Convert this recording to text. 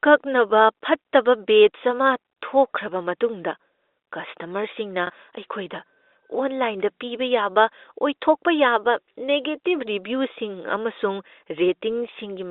ꯑꯀꯛꯅꯕ ꯐꯠꯇꯕ ꯕꯦꯆ ꯑꯃ ꯊꯣꯛꯈ꯭ꯔꯕ ꯃꯇꯨꯡꯗ ꯀꯁꯇꯃꯔꯁꯤꯡꯅ ꯑꯩꯈꯣꯏꯗ ꯑꯣꯟꯂꯥꯏꯟꯗ ꯄꯤꯕ ꯌꯥꯕ ꯑꯣꯏꯊꯣꯛꯄ ꯌꯥꯕ ꯅꯦꯒꯦꯇꯤꯕ ꯔꯤꯚꯤꯌꯨꯁꯤꯡ ꯑꯃꯁꯨꯡ ꯔꯦꯇꯤꯡꯁꯤꯡꯒꯤ